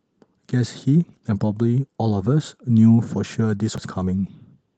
guess he and probably all of us knew for sure this was coming